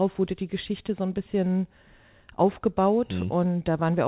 darauf wurde die Geschichte so ein bisschen aufgebaut mhm. und da waren wir